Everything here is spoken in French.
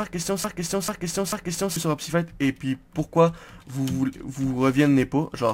sur Fight et puis pourquoi vous, vous, vous pas, genre,